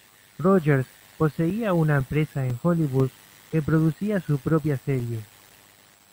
Rogers poseía una empresa en Hollywood que producía su propia serie.